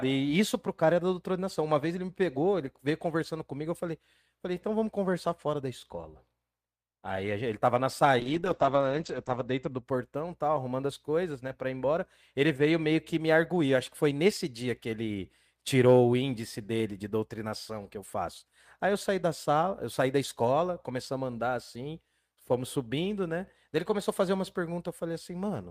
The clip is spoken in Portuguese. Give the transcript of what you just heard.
E isso pro cara era é doutrinação. Uma vez ele me pegou, ele veio conversando comigo, eu falei, falei, então vamos conversar fora da escola. Aí ele tava na saída, eu tava antes, eu tava dentro do portão, tal, arrumando as coisas, né, para ir embora. Ele veio meio que me arguir. Acho que foi nesse dia que ele tirou o índice dele de doutrinação que eu faço. Aí eu saí da sala, eu saí da escola, começamos a andar assim, fomos subindo, né? Ele começou a fazer umas perguntas, eu falei assim, mano,